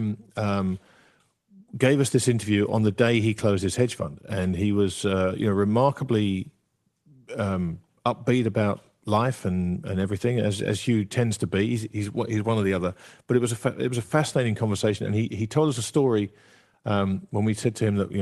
him, um, gave us this interview on the day he closed his hedge fund, and he was uh, you know remarkably um, upbeat about life and, and everything as as Hugh tends to be. He's, he's he's one or the other, but it was a fa- it was a fascinating conversation, and he he told us a story um, when we said to him that you